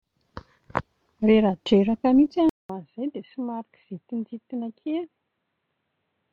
Reradreraka mihintsy aho androany izay dia somary kizintinjitina kely